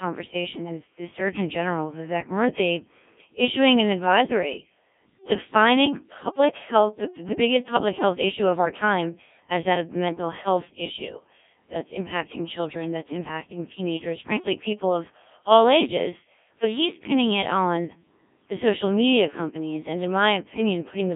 conversation is the Surgeon General, Vivek Murthy, issuing an advisory defining public health, the, the biggest public health issue of our time, as that of the mental health issue that's impacting children, that's impacting teenagers, frankly, people of all ages. But he's pinning it on the social media companies, and in my opinion, putting the